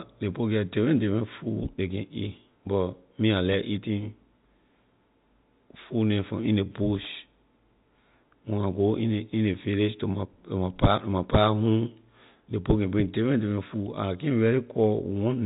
ley people get different different food ley can eat but me I like eating food neh from in ley bush. when I go in ley in ley village to my p- my pa my pa home ley people can bring different different food I can’t really call one